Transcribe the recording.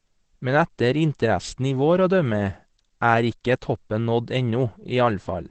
Men etter interessen i vår å dømme er ikke toppen nådd ennå i alle fall.